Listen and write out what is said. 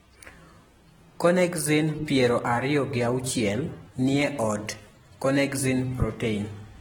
connexin 26 niye od connexin protein